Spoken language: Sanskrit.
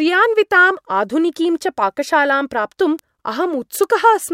क्रियान्विताम् आधुनिकीं च पाकशालां प्राप्तुं अहं उत्सुकः अस्मि।